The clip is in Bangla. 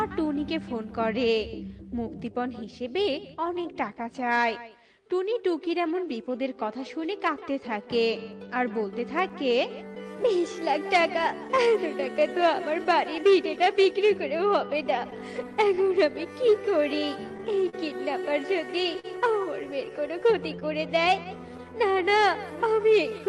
আর টুনিকে ফোন করে মুক্তিপণ হিসেবে অনেক টাকা চায় টুনি টুকির এমন বিপদের কথা শুনে কাঁদতে থাকে আর বলতে থাকে বিশ লাখ টাকা এত টাকা তো আমার বাড়ির ভিটেটা বিক্রি করেও হবে না এখন আমি কি করি এই কিডন্যাপার যদি আমার বের কোনো ক্ষতি করে দেয় না না আমি এক্ষুনি